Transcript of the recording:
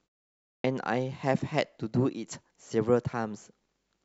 and I have had to do it several times